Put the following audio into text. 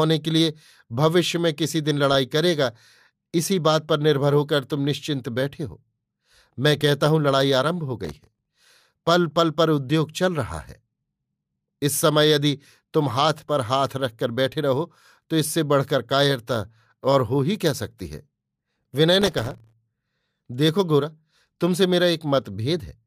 होने के लिए भविष्य में किसी दिन लड़ाई करेगा इसी बात पर निर्भर होकर तुम निश्चिंत बैठे हो मैं कहता हूं लड़ाई आरंभ हो गई है पल पल पर उद्योग चल रहा है इस समय यदि तुम हाथ पर हाथ रखकर बैठे रहो तो इससे बढ़कर कायरता और हो ही क्या सकती है विनय ने कहा देखो गोरा तुमसे मेरा एक मतभेद है